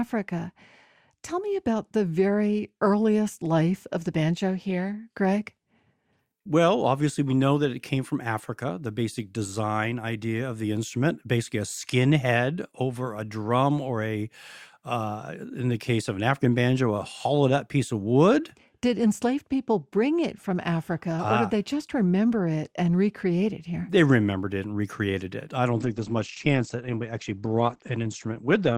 Africa. Tell me about the very earliest life of the banjo here, Greg. Well, obviously, we know that it came from Africa, the basic design idea of the instrument, basically a skin head over a drum or a uh, in the case of an African banjo, a hollowed up piece of wood. Did enslaved people bring it from Africa, or uh, did ah. they just remember it and recreate it here? They remembered it and recreated it. I don't think there's much chance that anybody actually brought an instrument with them.